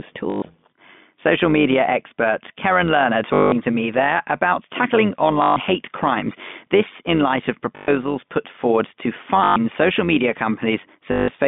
tools. Social media expert Keren Lerner talking to me there about tackling online hate crimes. This in light of proposals put forward to fine social media companies such as